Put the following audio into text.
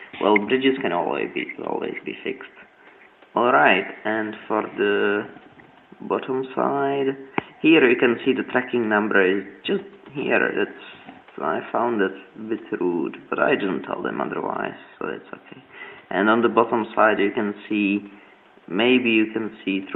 well bridges can always be always be fixed alright and for the bottom side here you can see the tracking number is just here that's I found it a bit rude but I didn't tell them otherwise so it's okay and on the bottom side you can see maybe you can see through